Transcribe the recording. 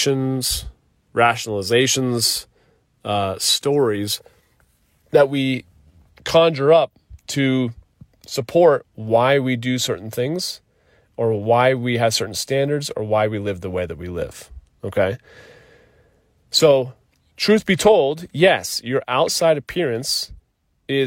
justifications, rationalizations, uh, stories that we conjure up to support why we do certain things or why we have certain standards or why we live the way that we live. Okay. So, truth be told, yes, your outside appearance